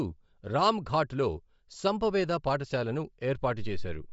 రామ్ ఘాట్ లో సంప వేద పాఠశాలను ఏర్పాటు చేశారు.